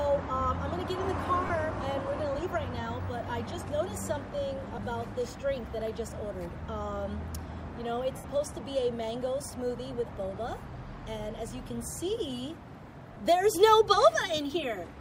um, I'm gonna get in the car and we're gonna leave right now, but I just noticed something about this drink that I just ordered. Um, you know, it's supposed to be a mango smoothie with boba, and as you can see, there's no boba in here.